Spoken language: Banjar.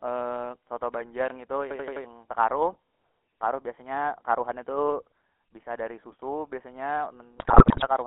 soto banjar ngitu nang takaruh- takaruh biasanya karuhannya tu bisa dari susu biasanya mun misal kada